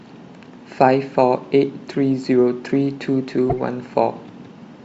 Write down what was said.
five four eight three Zero three two two one four